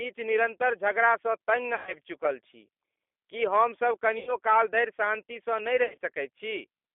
बीच निरन्तर झगड़ासँ तङ्ग आबि चुकल छी। की हमसब कनियो काल धरि शान्तिसँ नहि रहि सकैत छी?